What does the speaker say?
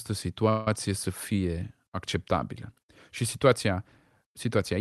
situație să fie acceptabilă? Și situația, situația